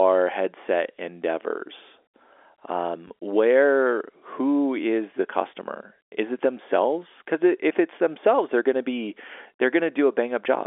headset endeavors um, where who is the customer is it themselves because if it's themselves they're going to be they're going to do a bang up job